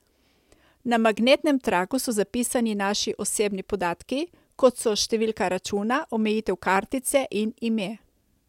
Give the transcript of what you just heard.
Na magnetnem traku so zapisani naši osebni podatki, kot so številka računa, omejitev kartice in ime.